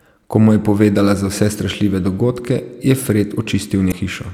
Ko mu je povedala za vse strašljive dogodke, je Fred očistil hišo.